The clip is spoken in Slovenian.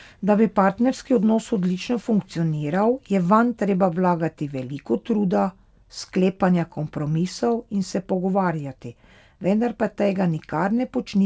Da bi partnerski odnos odlično funkcioniral, je vanj treba vlagati veliko truda, sklepanja kompromisov in se pogovarjati, vendar pa tega nikar ne